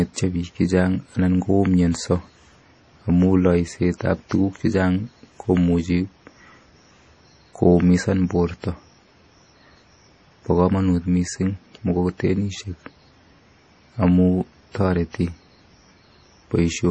biik chechang anan koumionso amu loisetap tuguk chechang komuchi koumisan borto. Po komonut mising mukokotenishek amu toreti boishonik.